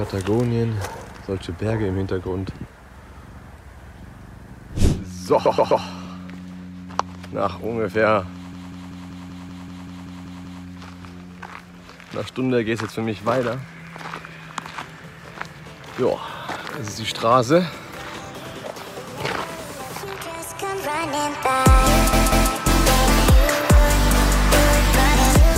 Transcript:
Patagonien, solche Berge im Hintergrund. So, nach ungefähr einer Stunde geht es jetzt für mich weiter. Ja, das ist die Straße.